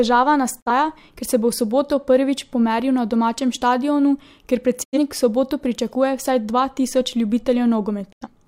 Težava nastaja, ker se bo v soboto prvič pomeril na domačem štadionu, kjer predsednik v soboto pričakuje vsaj dva tisoč ljubiteljev nogometa.